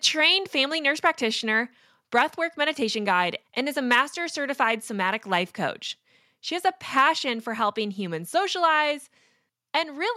trained family nurse practitioner, breathwork meditation guide, and is a master certified somatic life coach. She has a passion for helping humans socialize and really